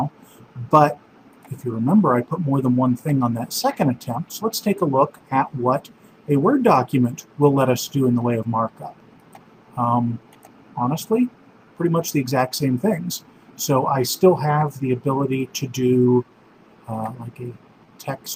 but if you remember, I put more than one thing on that second attempt, so let's take a look at what a Word document will let us do in the way of markup. Um, honestly, pretty much the exact same things. So I still have the ability to do uh, like a text